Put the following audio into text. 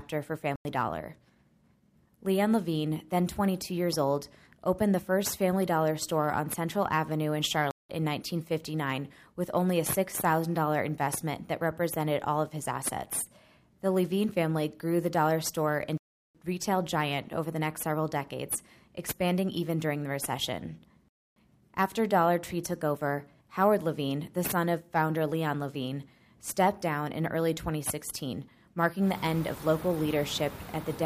for Family Dollar. Leon Levine, then 22 years old, opened the first Family Dollar store on Central Avenue in Charlotte in 1959 with only a $6,000 investment that represented all of his assets. The Levine family grew the dollar store into retail giant over the next several decades, expanding even during the recession. After Dollar Tree took over, Howard Levine, the son of founder Leon Levine, stepped down in early 2016, marking the end of local leadership at the